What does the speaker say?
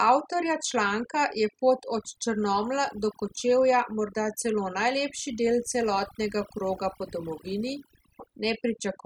avtorja članka je pot od Črnomlja do Kočevja morda celo najlepši del celotnega kroga po domovini, nepričakovano